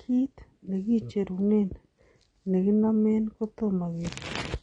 Kiit nekicherunen nekinomen kotoma kesich